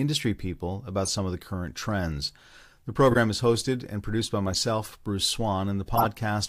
industry people about some of the current trends. The program is hosted and produced by myself, Bruce Swan, and the podcast